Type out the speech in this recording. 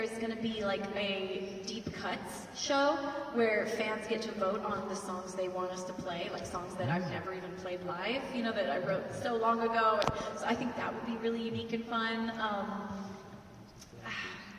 is going to be like a deep cuts show where fans get to vote on the songs they want us to play, like songs that I've never even played live, you know, that I wrote so long ago. So I think that would be really unique and fun. Um,